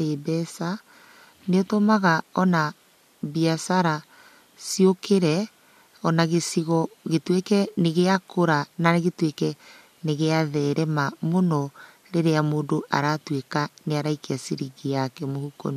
mbeca. Nĩũtũmaga ona mbiacara ciũkĩre, ona gĩcigo gĩtuĩke nĩgĩakũra ona gĩtuĩke nĩgĩatherema mũno rĩrĩa mũndũ aratuĩka nĩaraikia ciringi yake mũhuko